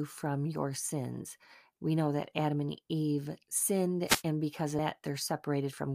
from your sins. We know that Adam and Eve sinned, and because of that, they're separated from